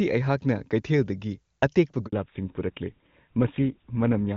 ꯑꯩꯍꯥꯛꯅ ꯀꯩꯊꯦꯜꯗꯒꯤ ꯑꯇꯦꯛꯄ ꯒꯨꯂꯥꯞꯁꯤꯡ ꯄꯨꯔꯛꯂꯦ꯫ ꯃꯁꯤ ꯃꯅꯝ